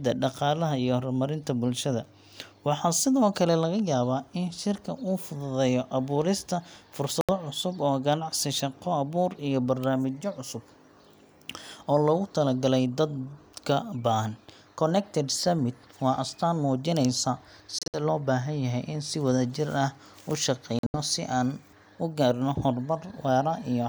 dhaqaalaha, iyo horumarinta bulshada. Waxaa sidoo kale laga yaabaa in shirka uu fududeeyo abuurista fursado cusub oo ganacsi, shaqo abuur, iyo barnaamijyo cusub oo loogu talagalay dadka baahan. Connected Summit waa astaan muujinaysa sida loo baahan yahay in aan si wadajir ah u shaqeyno si aan u gaarno horumar waara iyo